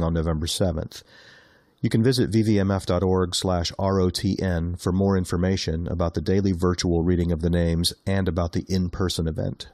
on November 7th. You can visit vvmf.org slash ROTN for more information about the daily virtual reading of the names and about the in person event.